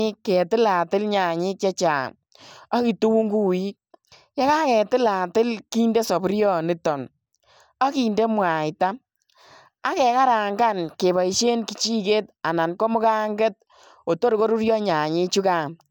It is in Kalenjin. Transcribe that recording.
ketilatil nyanyek chechang ak gituguuik ye kagetilatil kinde saburuiet nitoon agindei mwaita age ke karangaan kebaisheen kechikeet anan ko mugangeet kotoor koruria nyanyek chukaan